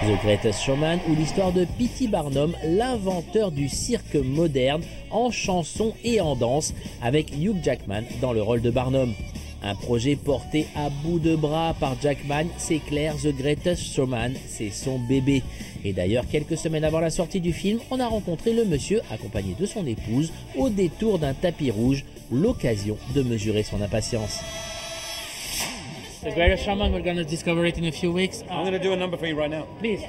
The Greatest Showman ou l'histoire de P.T. Barnum, l'inventeur du cirque moderne en chanson et en danse, avec Hugh Jackman dans le rôle de Barnum. Un projet porté à bout de bras par Jackman, c'est clair, The Greatest Showman, c'est son bébé. Et d'ailleurs, quelques semaines avant la sortie du film, on a rencontré le monsieur accompagné de son épouse au détour d'un tapis rouge, l'occasion de mesurer son impatience. The greatest shaman, we're gonna discover it in a few weeks. Uh, I'm gonna do a number for you right now. Please.